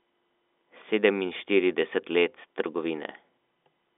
Sedeminštirideset let trgovine.